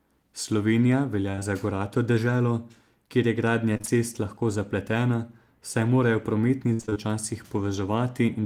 Slovenija velja za gorato deželo, kjer je gradnja cest lahko zapletena, saj morajo prometnice včasih povezovati in